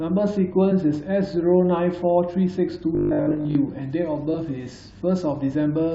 number sequence is S zero nine four three six two seven U and date of birth is first of December